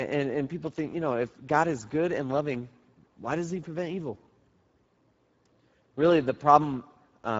And, and, and people think, you know, if God is good and loving, why does he prevent evil? Really, the problem um,